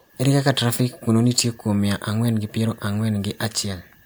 Ere kaka trafik kuno nitie kuom mia ang�wen gi piero ang�wen gi achiel?